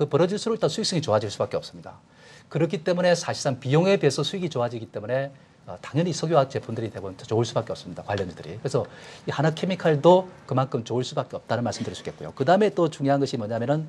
그 벌어질수록 일단 수익성이 좋아질 수밖에 없습니다. 그렇기 때문에 사실상 비용에 비해서 수익이 좋아지기 때문에 어, 당연히 석유화학 제품들이 대부분 더 좋을 수밖에 없습니다. 관련주들이. 그래서 이 하나케미칼도 그만큼 좋을 수밖에 없다는 말씀드릴 수 있겠고요. 그 다음에 또 중요한 것이 뭐냐면은